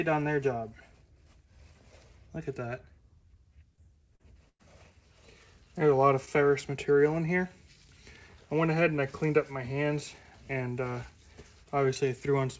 done their job. Look at that. There's a lot of ferrous material in here. I went ahead and I cleaned up my hands and uh, obviously I threw on some